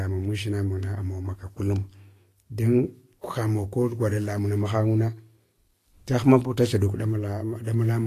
labamunna mudʒina mawana amawa maga kullum. Don hamawa kor gwaɗa lamung na, mahanguna dahmatu dadʒaɗuk damalamun